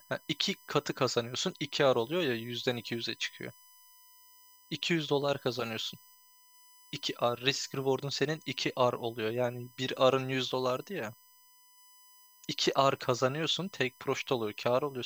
ha, iki katı kazanıyorsun. iki ar oluyor ya 100'den 200'e çıkıyor. 200 dolar kazanıyorsun. iki ar risk reward'un senin iki ar oluyor. Yani bir arın 100 dolardı ya. iki ar kazanıyorsun. Tek proşt oluyor. Kar oluyorsun.